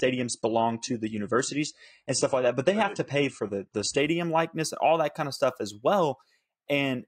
stadiums belong to the universities and stuff like that, but they right. have to pay for the the stadium likeness and all that kind of stuff as well. And